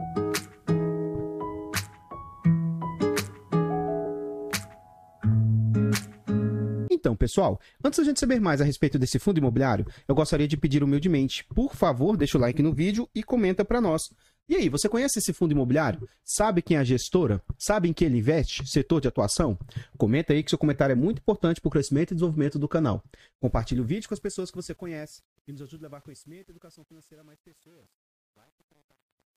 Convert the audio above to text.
Então, pessoal, antes da gente saber mais a respeito desse fundo imobiliário, eu gostaria de pedir humildemente, por favor, deixa o like no vídeo e comenta para nós e aí, você conhece esse fundo imobiliário? Sabe quem é a gestora? Sabe em que ele investe? Setor de atuação? Comenta aí que seu comentário é muito importante para o crescimento e desenvolvimento do canal. Compartilhe o vídeo com as pessoas que você conhece e nos ajude a levar conhecimento e educação financeira a mais pessoas. Like, comentário e compartilhamento